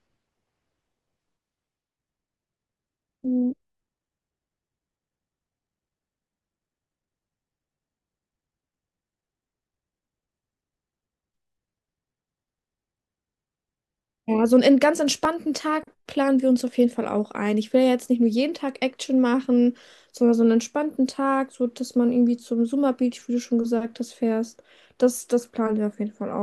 Mhm. Ja, so einen ganz entspannten Tag planen wir uns auf jeden Fall auch ein. Ich will ja jetzt nicht nur jeden Tag Action machen, sondern so einen entspannten Tag, so dass man irgendwie zum Summer Beach, wie du schon gesagt hast, fährst. Das, das planen wir auf jeden Fall auch